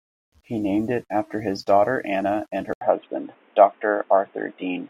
He named it after his daughter Anna and her husband, Doctor Arthur Dean